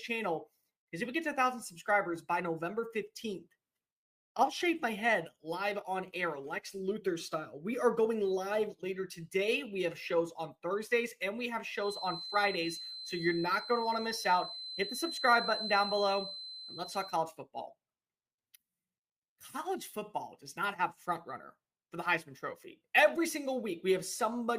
channel. Because if we get to 1,000 subscribers by November 15th, I'll shave my head live on air, Lex Luthor style. We are going live later today. We have shows on Thursdays and we have shows on Fridays so you're not going to want to miss out. Hit the subscribe button down below and let's talk college football. College football does not have front runner for the Heisman Trophy. Every single week, we have somebody